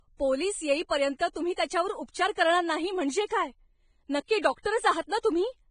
Police येईपर्यंत तुम्ही त्याच्यावर उपचार करणार नाही म्हणजे काय? नक्की डॉक्टरच आहात ना तुम्ही?